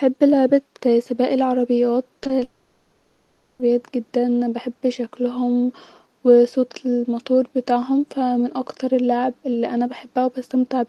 القطط والكلاب لانها كائنات جدا وفيه-مشاعرها صادقه حدا من نحيتك لما بتقي فرحان بتبقي فرحانهالك لما بتبقي تعبان بتفضل قاعده جمبك-عشان بتبقب خايفه عليك لغايه لما تخف لما بتبقي زعلان